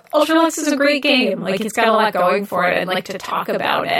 Ultralux is a great game. Like, it's got a lot going for it. I'd like to talk about it.